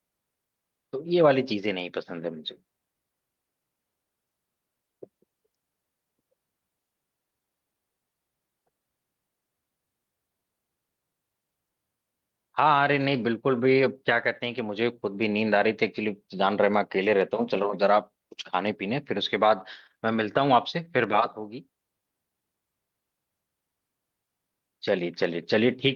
तो ये वाली चीजें नहीं पसंद है मुझे हाँ अरे नहीं बिल्कुल भी अब क्या कहते हैं कि मुझे खुद भी नींद आ रही थी एक्चुअली जान रहे मैं अकेले रहता हूँ चलो जरा कुछ खाने पीने फिर उसके बाद मैं मिलता हूँ आपसे फिर बात होगी चलिए चलिए चलिए ठीक